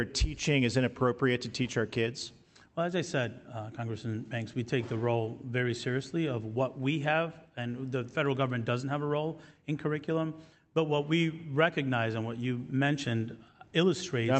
teaching is inappropriate to teach our kids? Well, as I said, uh, Congressman Banks, we take the role very seriously of what we have, and the federal government doesn't have a role in curriculum. But what we recognize and what you mentioned illustrates. I'm,